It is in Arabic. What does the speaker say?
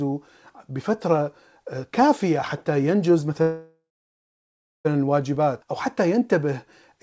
بفتره آه، كافيه حتى ينجز مثلا الواجبات او حتى ينتبه